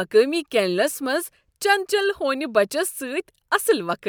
مقٲمی کینلس منٛز چنچل ہونِیہ بچس سۭتۍ اصل وقت